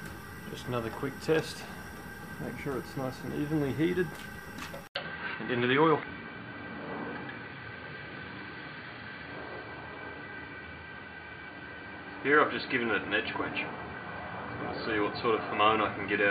Just another quick test. Make sure it's nice and evenly heated and into the oil. Here I've just given it an edge quench. I'll see what sort of hamon I can get out